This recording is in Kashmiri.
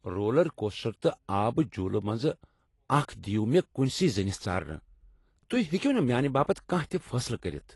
رولر کوسٹر تہٕ آبہٕ جولہٕ منٛزٕ اکھ دیو مےٚ کنۍ سٕے زٔنس ژارنہٕ، تہۍ ہیٚکو نہٕ میانہ باپت کانٛہہ تہٕ فیصلہٕ کٔرتھ۔